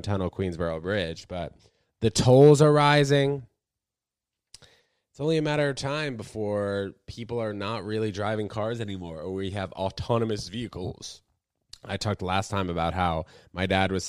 Tunnel, Queensboro Bridge, but the tolls are rising it's only a matter of time before people are not really driving cars anymore or we have autonomous vehicles. I talked last time about how my dad was